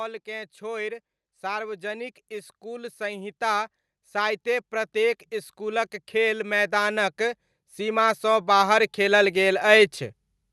छोड़ि सार्वजनिक इसकुल संहिता साइते प्रत्येक इसकुलक खेल मैदानक सीमासँ बाहर खेलल गेल अछि।